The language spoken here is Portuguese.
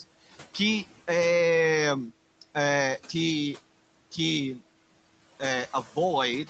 que, é, é, que, que é, avoid,